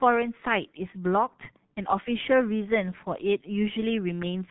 foreign site is blocked an official reason for it usually remains